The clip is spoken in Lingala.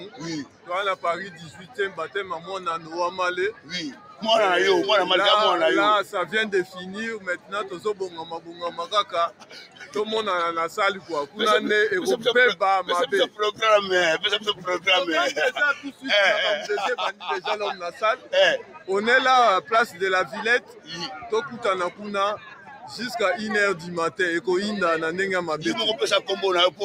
Oui. Toi, à Paris 18e, baptême à Mona Noa Malé. Oui. Moi, là, yo, moi, là, là, là, ça vient de finir. Maintenant, tozo bongama bongama kaka. Tout le monde a la salle, quoi. Kuna ne, et Robeba, ma bé. C'est programme, hein. c'est ce programme. Hein. Déjà, tout de suite, eh. on a déjà l'homme la salle. Eh. On est là, à place de la Villette. Tokutanakuna. jusqu'à 1h du matin ekoyinda na ndenge ya mabeopesa kombo na yo mpo